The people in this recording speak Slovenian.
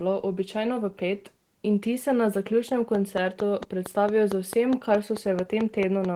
običajno v pet, in ti se na zaključnem koncertu predstavijo z vsem, kar so se v tem tednu